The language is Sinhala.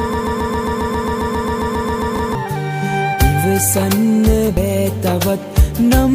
ඉවසන්න බෑ තවත්